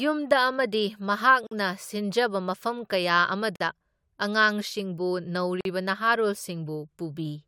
ꯌꯨꯝꯗ ꯑꯃꯗꯤ ꯃꯍꯥꯛꯅ ꯁꯤꯟꯖꯕ ꯃꯐꯝ ꯀꯌꯥ ꯑꯃꯗ ꯑꯉꯥꯡꯁꯤꯡꯕꯨ ꯅꯧꯔꯤꯕ ꯅꯍꯥꯔꯣꯜꯁꯤꯡꯕꯨ ꯄꯨꯕꯤ꯫